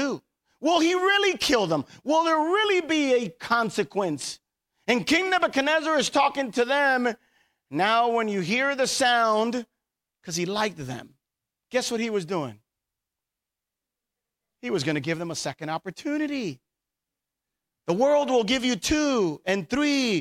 do. Will he really kill them? Will there really be a consequence? And King Nebuchadnezzar is talking to them now, when you hear the sound, because he liked them, guess what he was doing? He was going to give them a second opportunity. The world will give you two and three